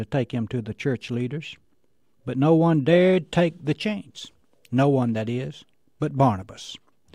to take him to the church leaders, but no one dared take the chance. No one, that is, but Barnabas.